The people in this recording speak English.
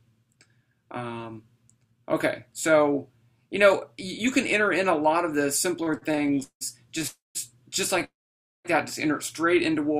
Um, okay, so you know you can enter in a lot of the simpler things just just like that. Just enter it straight into Wolfram